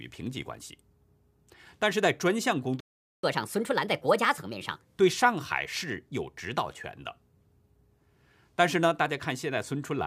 于平级关系，但是在专项工作上，孙春兰在国家层面上对上海是有指导权的。但是呢，大家看现在孙春